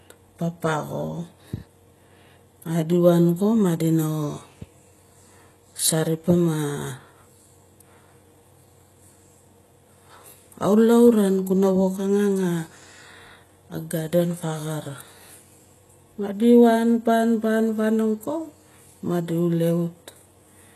Papa xo madi wan ko madina saripim a laauran kuna wokang ang ah garden fargur madi wan pan- pan- pan fanong ko madi wule wut